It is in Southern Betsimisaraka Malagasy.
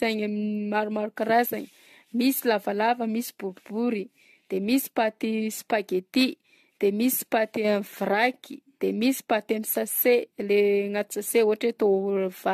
agny am'maromaro karazany, misy lavalava, misy boribory, de misy paty spaghetti, de misy paty am'vraky de misy paty am'sase, le agnaty sase ohatra hoe atao